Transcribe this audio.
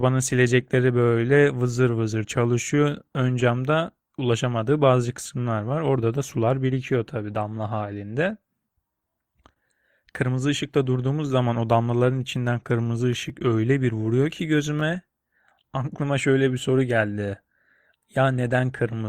silecekleri böyle vızır vızır çalışıyor. Ön camda ulaşamadığı bazı kısımlar var. Orada da sular birikiyor tabi damla halinde. Kırmızı ışıkta durduğumuz zaman o damlaların içinden kırmızı ışık öyle bir vuruyor ki gözüme. Aklıma şöyle bir soru geldi. Ya neden kırmızı?